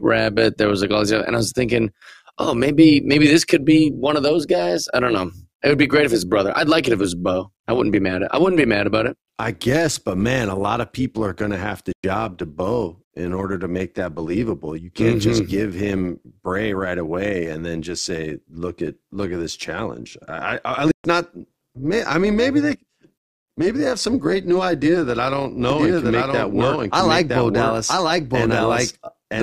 Rabbit. There was like all these, and I was thinking, oh, maybe maybe this could be one of those guys. I don't know. It would be great if his brother. I'd like it if it was Bo. I wouldn't be mad. At, I wouldn't be mad about it. I guess, but man, a lot of people are going to have to job to Bo in order to make that believable. You can't mm-hmm. just give him Bray right away and then just say, "Look at look at this challenge." I, I at least not. May, I mean, maybe they maybe they have some great new idea that I don't know and can make that work. I like Bo Dallas uh, and I like the